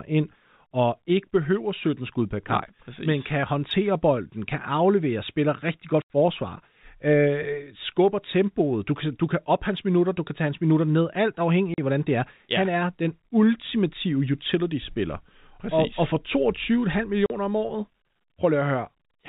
ind og ikke behøver 17 skud per kamp, Nej, men kan håndtere bolden, kan aflevere, spiller rigtig godt forsvar, øh, skubber tempoet, du kan, du kan op hans minutter, du kan tage hans minutter ned, alt afhængig af, hvordan det er. Ja. Han er den ultimative utility-spiller. Og, og for 22,5 millioner om året, prøv lige at høre,